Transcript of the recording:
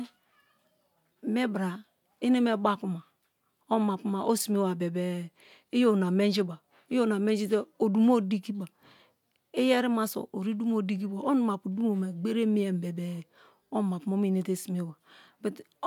mi bra eneme ba-a kuma onimapu ma osi̠me wa bebe-e i orina menjiba. i orina menji te odumo di̠ki̠ba i̠yeri̠ ma so ori-i dumo di̠ki̠ba onima pu dumo me gbere mie bebe-e ani̠ mapu ma o ene te simeba but